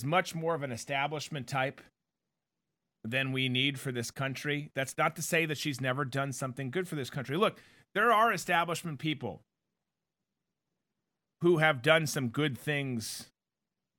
much more of an establishment type than we need for this country. That's not to say that she's never done something good for this country. Look, there are establishment people who have done some good things